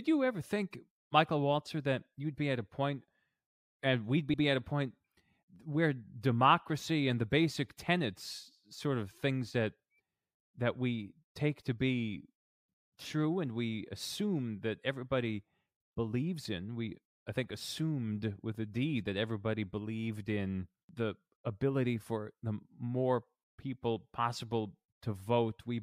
you ever think, Michael Walzer, that you'd be at a point, and we'd be at a point where democracy and the basic tenets, sort of things that that we take to be true and we assume that everybody believes in, we I think assumed with a D that everybody believed in the ability for the more people possible to vote. We